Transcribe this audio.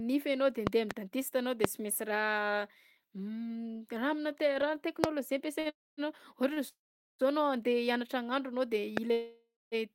nify anao de andeha amin'ny dentiste anao de sy mainsy raha raha aminà te- rahan'ny teknôlôzia ampiasainao, ohatra zao anao andeha hianatra hagnandro anao de hila